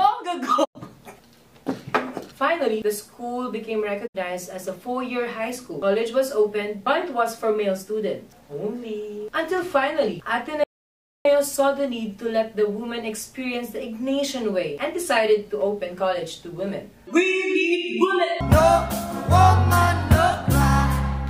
long ago! Finally, the school became recognized as a four-year high school. College was opened, but it was for male students only. Until finally, Ateneo saw the need to let the women experience the Ignatian way and decided to open college to women. We need women! No woman, no